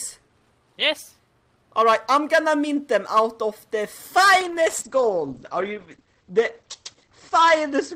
Yes. All right, I'm gonna mint them out of the finest gold. Are you the finest